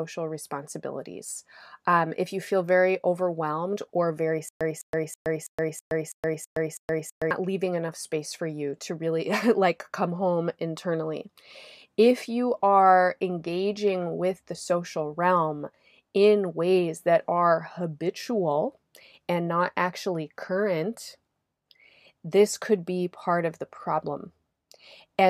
social responsibilities. Um, if you feel very overwhelmed or very not leaving enough space for you to really like come home internally. If you are engaging with the social realm in ways that are habitual and not actually current, this could be part of the problem.